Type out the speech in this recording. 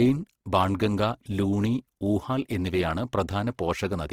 Bain, Banganga, Luni, Uhal എന്നിവയാണ് പ്രധാന പോഷകനദികൾ.